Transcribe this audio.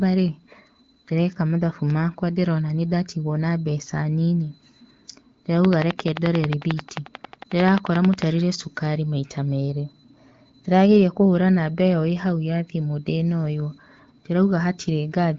nyumba-rĩ, ndĩreka mathabu makwa ndĩrona nĩndatigwo na mbeca nyinyi. Ndĩrauga ndore rithiti, ndĩrakora mũtarire cũkari maita merĩ. Ndĩrageria kũhũra namba ĩyo ĩhau ya thimũ ndĩnoywo, ndirauga hatirĩ nganja